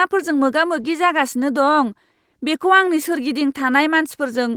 जेंनाफोरजों मोगा मोगि जागासिनो दं, बेखौ आंनि सोरगिदिं थानाय मानसिफोरजों